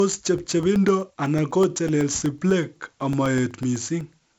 chepchepindo, anan kotelelsi plaque amoet missing